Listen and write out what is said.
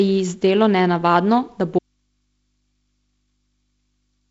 ji zdelo nenavadno, da